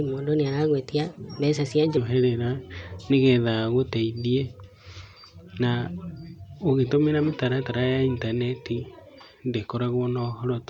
mũndũ nĩaragũĩtia mbeca cia njoherera nĩgetha agũteithie na ũgĩtũmĩra mĩtaratara ya intaneti ndĩkoragwo na ũhoro ta